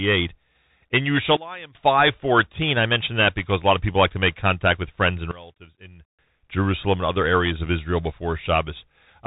in Yerushalayim 514, I mentioned that because a lot of people like to make contact with friends and relatives in Jerusalem and other areas of Israel before Shabbos.